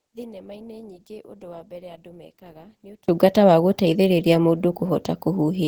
Thinema-inĩ nyingĩ ũndũ wambere andũ mekaga nĩ ũtungata wagũteithĩrĩria mũndũ kũhota kũhihia